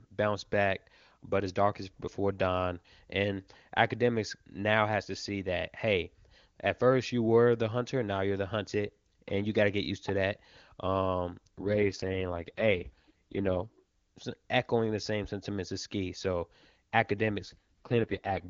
bounce back, but it's darkest before dawn, and Akademiks now has to see that hey at first you were the hunter, now you're the hunted, and you got to get used to that. Um, Ray saying like, "Hey, you know, echoing the same sentiments as Ski. So, Akademiks, clean up your act,